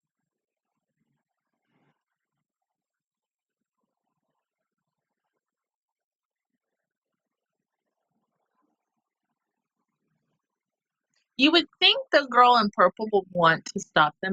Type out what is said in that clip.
You would think the girl in purple would want to stop them,